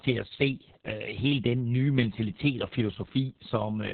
til at se øh, hele den nye mentalitet og filosofi, som øh, ja.